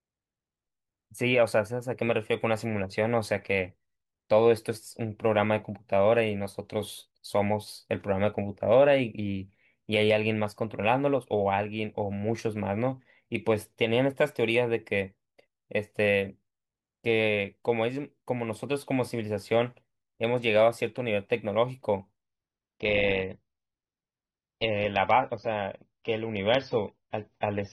Sí, o sea, ¿sabes a qué me refiero con una simulación? O sea que todo esto es un programa de computadora y nosotros somos el programa de computadora y, y, y hay alguien más controlándolos o alguien o muchos más, ¿no? Y pues tenían estas teorías de que, este, que como es, como nosotros como civilización hemos llegado a cierto nivel tecnológico, que eh, la base, o sea, que el universo al, al, es-